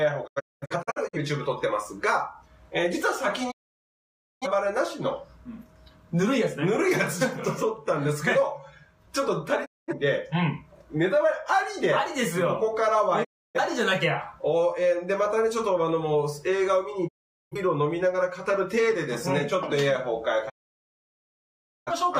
ー、他について語る YouTube 撮ってますが、えー、実は先バレなしの、ぬるいやつね。ぬるいやつちょっと取ったんですけど、ちょっと足りんで、うんネタバレありで。ありですよ。ここからは、ネありじゃなきゃ。おえー、で、またね、ちょっとあの、もう、映画を見にールを飲みながら語る体でですね、うん、ちょっと AI 崩壊ましょうか。